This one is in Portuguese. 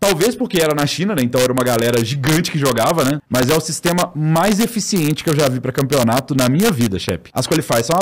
Talvez porque era na China, né? Então era uma galera gigante que jogava, né? Mas é o sistema mais eficiente que eu já vi para campeonato na minha vida, chefe. As qualifies são